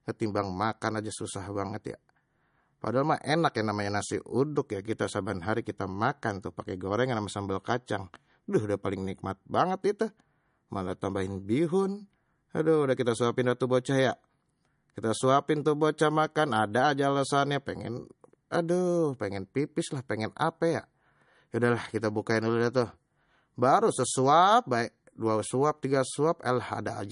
Ketimbang makan aja susah banget ya, padahal mah enak ya namanya nasi uduk, ya kita saban hari kita makan tuh pakai gorengan ama sambal kacang. Aduh udah paling nikmat banget itu malah tambahin bihun, aduh udah kita suapin dah tu bocah ya, kita suapin tuh bocah makan ada aja alasannya pengen aduh pengen pipis lah, pengen ape, ya ya udahlah kita bukain dulu deh tuh, baru sesuap bae dua suap tiga suap et ada aja